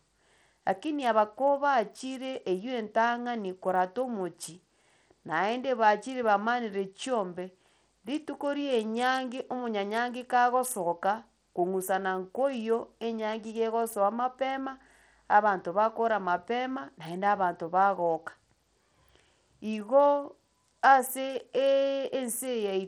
Lakini aba kobachire eywo entang'ani korata omochie naende bachire bamanire chiombe, rituko rie enyangi omonyanyangi kagosoka kong'usana nkoiyo enyangi gegosoa mapema, abanto bakora mapema naende abanto bagoka igo ase eeee ense eye yaito